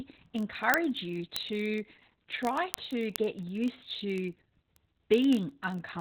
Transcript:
encourage you to try to get used to being